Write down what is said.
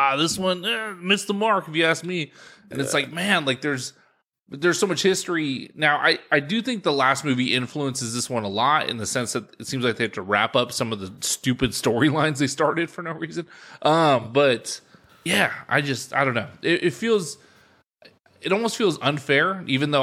this one eh, missed the mark, if you ask me." And it's like, man, like there's there's so much history now. I I do think the last movie influences this one a lot in the sense that it seems like they have to wrap up some of the stupid storylines they started for no reason. Um, but yeah, I just I don't know. It, it feels it almost feels unfair, even though